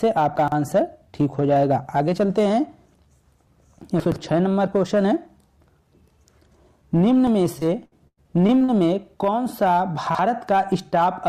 से आपका आंसर ठीक हो जाएगा आगे चलते हैं 106 नंबर क्वेश्चन है निम्न में से निम्न में कौन सा भारत का स्टाफ